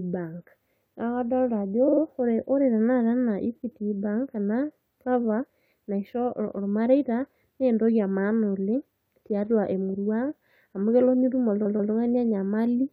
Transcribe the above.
bank . niaku kadoloita ajoore ena equity bank ena cover naisho irmareita ,naa entoki emaana oleng tiatua emurua amu kelo nitum oltungani enyamali